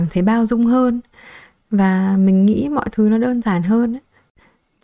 thấy bao dung hơn và mình nghĩ mọi thứ nó đơn giản hơn